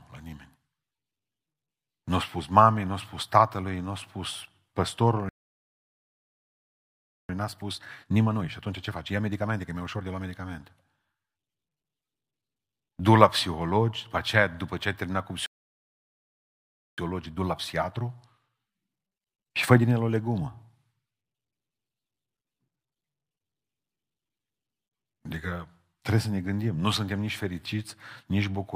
la nimeni. Nu a spus mamei, nu a spus tatălui, nu a spus păstorului n-a spus nimănui și atunci ce faci? Ia medicamente, că mi-e ușor de la medicamente. Du la psihologi, după aceea, după ce ai terminat cu psihologii, du la psiatru și fă din el o legumă. Adică trebuie să ne gândim. Nu suntem nici fericiți, nici